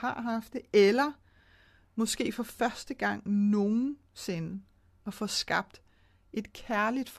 har haft det, eller måske for første gang nogensinde at få skabt et kærligt